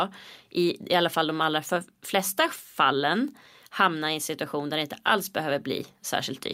i, i alla fall de allra för, flesta fallen hamna i en situation där det inte alls behöver bli särskilt